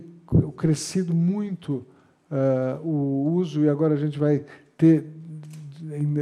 crescido muito é, o uso, e agora a gente vai ter em,